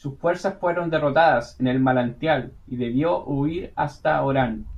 Sus fuerzas fueron derrotadas en El Manantial y debió huir hasta Orán.